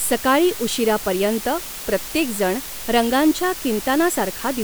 सकाळी उशिरापर्यंत प्रत्येकजण रंगांच्या किंतानासारखा